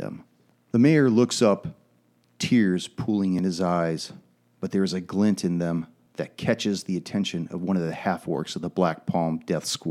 them. The mayor looks up, tears pooling in his eyes, but there is a glint in them that catches the attention of one of the half orcs of the Black Palm Death